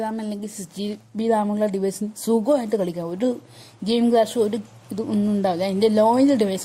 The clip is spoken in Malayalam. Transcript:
റാം അല്ലെങ്കിൽ സിക്സ് ജി ബി റാമുള്ള ഡിവൈസിന് സുഖമായിട്ട് കളിക്കാം ഒരു ഗെയിം ക്ലാഷ് ഒരു ഇത് ഒന്നും ഉണ്ടാവില്ല അതിൻ്റെ ലോയിൻ്റെ ഡിവൈസാണ്